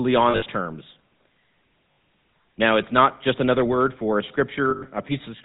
honest terms. Now, it's not just another word for a scripture, a piece of